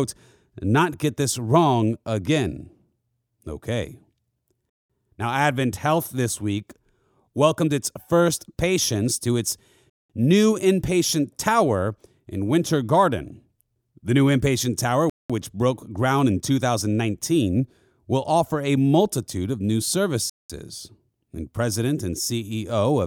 not get this wrong again. Okay. Now, Advent Health this week welcomed its first patients to its new inpatient tower in Winter Garden. The new inpatient tower, which broke ground in 2019, will offer a multitude of new services. And President and CEO